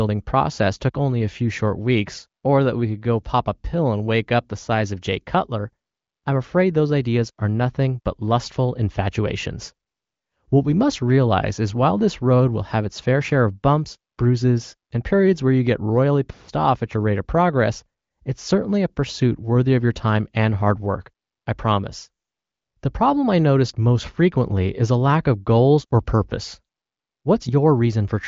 building process took only a few short weeks, or that we could go pop a pill and wake up the size of Jay Cutler, I'm afraid those ideas are nothing but lustful infatuations. What we must realize is while this road will have its fair share of bumps, bruises, and periods where you get royally pissed off at your rate of progress, it's certainly a pursuit worthy of your time and hard work. I promise. The problem I noticed most frequently is a lack of goals or purpose. What's your reason for